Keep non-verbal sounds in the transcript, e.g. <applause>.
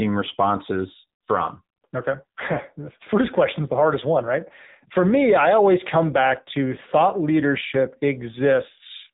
getting responses from okay <laughs> first question is the hardest one right for me i always come back to thought leadership exists